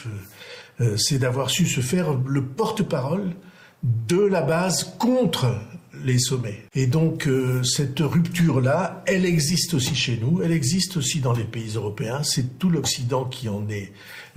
c'est d'avoir su se faire le porte-parole de la base contre les sommets. Et donc euh, cette rupture-là, elle existe aussi chez nous, elle existe aussi dans les pays européens, c'est tout l'Occident qui en est